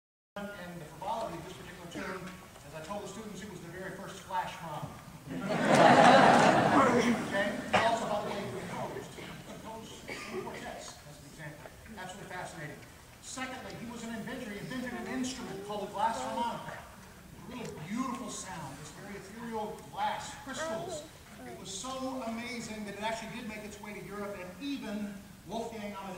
and the frivolity of this particular tune. As I told the students, it was the very first flash mob. okay? Also, the they composed, composed quartets, as an example. Absolutely fascinating. Secondly, he was an inventor. He invented an instrument called the glass harmonica. A really beautiful sound, this very ethereal glass, crystals. It was so amazing that it actually did make its way to Europe, and even Wolfgang